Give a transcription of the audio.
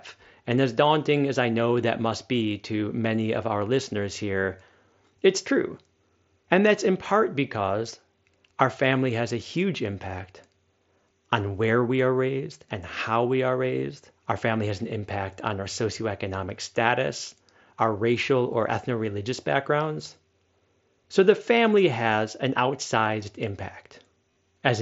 And as daunting as I know that must be to many of our listeners here, it's true. And that's in part because our family has a huge impact on where we are raised and how we are raised. Our family has an impact on our socioeconomic status, our racial or ethno religious backgrounds. So the family has an outsized impact as